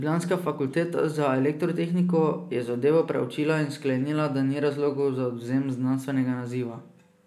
Ljubljanska fakulteta za elektrotehniko je zadevo preučila in sklenila, da ni razlogov za odvzem znanstvenega naziva.